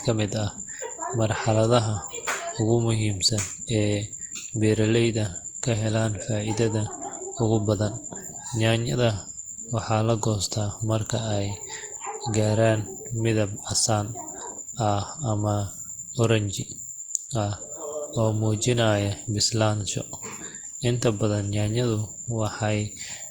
ka mid ah marxaladaha ugu muhiimsan ee beeraleyda ka helaan faa’iidada ugu badan. Yaanyada waxaa la goostaa marka ay gaaraan midab casaan ah ama oranji ah oo muujinaya bislaansho. Inta badan yaanyadu waxay